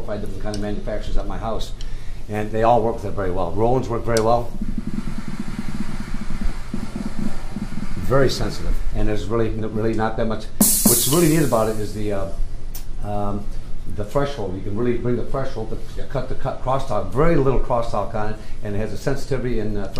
or five different kind of manufacturers at my house, and they all work with it very well. Roland's work very well. Very sensitive, and there's really, really not that much. What's really neat about it is the uh, um, the threshold. You can really bring the threshold to cut the cut crosstalk, very little crosstalk on it, and it has a sensitivity and a